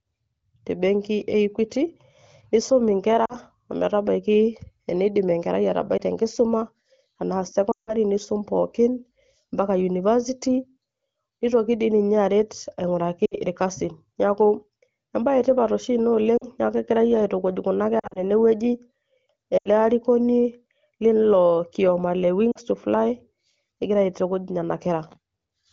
te benki e equity. Nisuminkera ometabaiki eneidim enkerai atabai te enkisuma, tenaa secondary nisum pookin mpaka university, nitoki dii ninye aret ainguraki irkasin . Niaku embae sidai oshi ina oleng, niaku kegirae aitukuj kuna kera tene wueji ele arikoni leilo kioma le wings to fly, egira aitukuj nena kera.